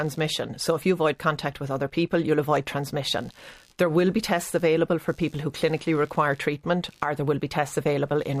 transmission. So if you avoid contact with other people, you'll avoid transmission there will be tests available for people who clinically require treatment, or there will be tests available in